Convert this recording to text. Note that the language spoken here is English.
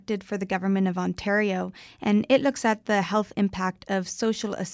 for the government of Ontario, and it looks at the health impact of social